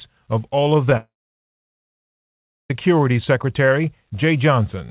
of all of that? Security Secretary Jeh Johnson